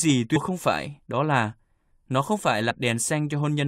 gì tuyên không phải, đó là nó không phải là bật đèn xanh cho hôn nhân